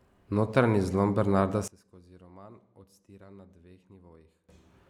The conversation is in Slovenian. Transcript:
Notranji zlom Bernarda se skozi roman odstira na dveh nivojih.